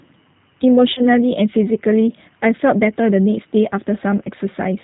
emotionally and physically I felt better the next day after some exercise